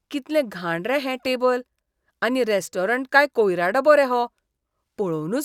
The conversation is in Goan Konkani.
कितलें घाण रे हें टेबल. आनी रॅस्टॉरंट काय कोयरा डबो रे हो. पळोवनूच